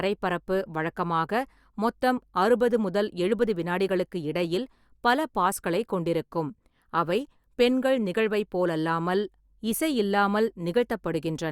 தரைப்பரப்பு வழக்கமாக மொத்தம் அறுபது முதல் எழுபது வினாடிகளுக்கு இடையில் பல பாஸ்களைக் கொண்டிருக்கும், அவை பெண்கள் நிகழ்வைப் போலல்லாமல், இசை இல்லாமல் நிகழ்த்தப்படுகின்றன.